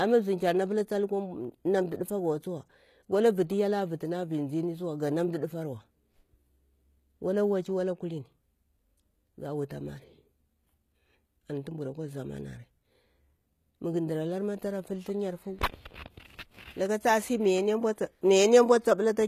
zimkyar na pila ta nantu dafagu tsuwa wala virtu hyel a vatuni ata virzini ga nantu ɗafawar wala waci wala kulin ga wuta mani ntu mburu kwa zamanari muga ɗuralari tara fultu yar fu laka tasi mayarni a ɗau ta pila